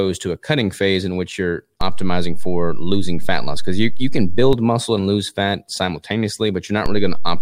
to a cutting phase in which you're optimizing for losing fat loss because you, you can build muscle and lose fat simultaneously, but you're not really going to